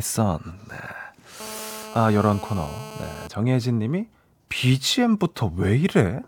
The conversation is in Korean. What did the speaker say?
son. 네. 아, 요런 코너. 네. 정혜진 님이 BGM부터 왜 이래?